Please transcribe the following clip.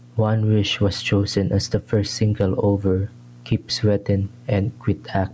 "One Wish" was chosen as the first single over "Keep Sweatin" and "Quit